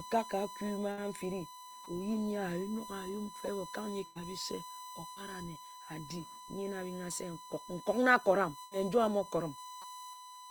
okak ka akui ma mfiri ayum, anok ayum, okak nyi ka bise, okare ane adi, nyi na abingha se nkok nkok na akoram.